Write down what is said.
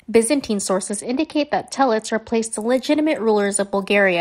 Byzantine sources indicate that Telets replaced the legitimate rulers of Bulgaria.